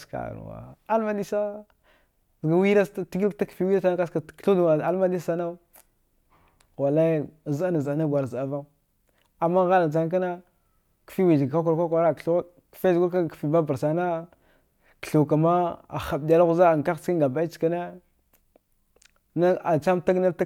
skarwa almadisa zga wiras tgilka tag kfi wira sana kaska kthud almadisa sanawallai zɗana zɗana gwar zɗava amma ghalna sana kna kfiwida kwarka kwakwara akthugha kfi zgurkagakfi babarsana kthukamaa haɓdilghzaɗan kagh chkane gabɗai chkane nan atchama tagnil tag